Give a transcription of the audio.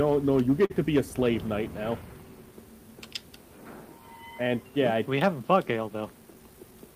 don't know, you get to be a slave knight now. And yeah, I... we haven't fought Gael though.